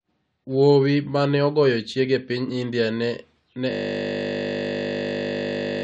Wuowi ma ne ogoyo chiege e piny India ne